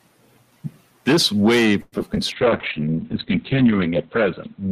This wave of construction is continuing at present